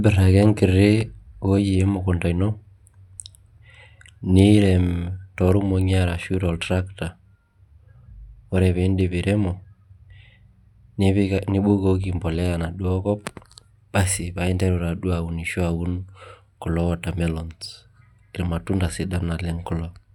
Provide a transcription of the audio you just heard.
ake enkiti wuei emukunda ino niirem tormong'i ashu toltractor ore piidip airemo nibukoki mbolea enaduo kop basi paa interu taaduo aunisho aaun kulo water melons, irmatunda sidan naleng' kulo.